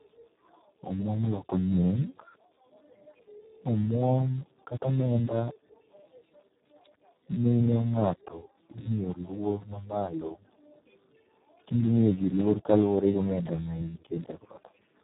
omwom loko nying ,omwom kata omenda miyo ngato imiyo luor mamalo tinde imiyo jii luor kaluwore gi omenda ma intiere godo.